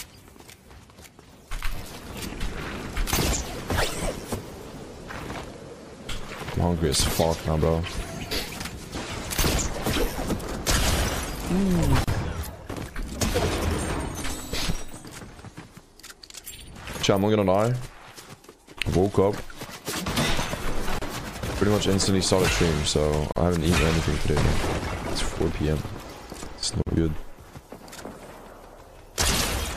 I'm hungry as fuck now, bro. Chum, I'm gonna die. Woke up pretty much instantly started stream, so I haven't eaten anything today. It's 4 p.m. It's not good.